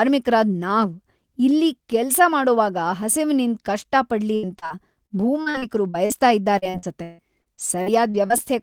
ಕಾರ್ಮಿಕ್ರಾದ ನಾವ್ ಇಲ್ಲಿ ಕೆಲ್ಸ ಮಾಡೋವಾಗ ಹಸಿವಿನಿಂದ್ ಕಷ್ಟ ಪಡ್ಲಿ ಅಂತ ಭೂಮಾಲೀಕರು ಬಯಸ್ತಾ ಇದ್ದಾರೆ ಅನ್ಸುತ್ತೆ. ಸರ್ಯಾದ್ ವ್ಯವಸ್ಥೆ